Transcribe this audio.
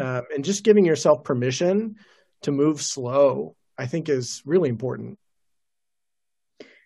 um, and just giving yourself permission to move slow i think is really important